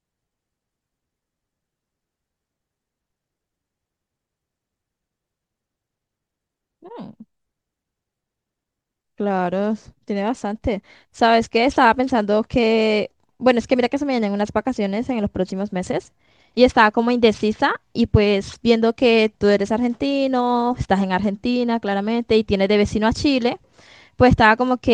Mm, claro, s- tiene bastante. ¿Sabes qué? Estaba pensando que, bueno, es que mira que se me vienen unas vacaciones en los próximos meses y estaba como indecisa y pues viendo que tú eres argentino, estás en Argentina, claramente, y tienes de vecino a Chile. pues estaba como